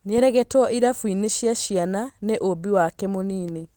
Nĩaregetwo irabu-inĩ cia ciana nĩ ũmbi wake mũnini